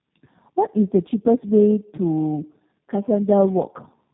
what is the cheapest way to Cuscaden Walk